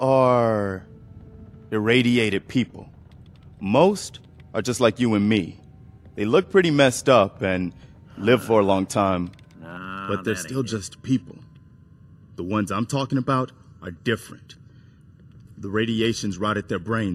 are... irradiated people. Most are just like you and me. They look pretty messed up and live for a long time, nah, but they're still just people. The ones I'm talking about are different. The radiations rotted their brains,